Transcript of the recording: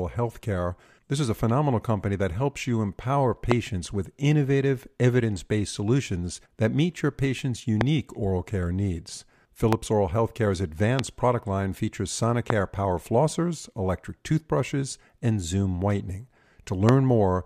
Healthcare. This is a phenomenal company that helps you empower patients with innovative, evidence based solutions that meet your patient's unique oral care needs. Philips Oral Healthcare's advanced product line features Sonicare power flossers, electric toothbrushes, and Zoom whitening. To learn more,